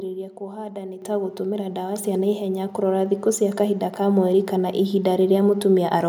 kũgirĩrĩa kuoha nda nĩ ta; gũtũmĩra dawa cia naihenya, kũrora thikũ cia kahinda ka mweri, kana ihinda rĩrĩa mũtumia